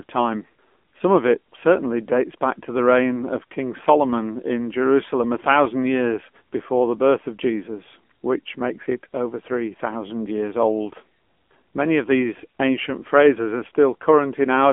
of time. Some of it certainly dates back to the reign of King Solomon in Jerusalem a thousand years before the birth of Jesus, which makes it over 3,000 years old. Many of these ancient phrases are still current in our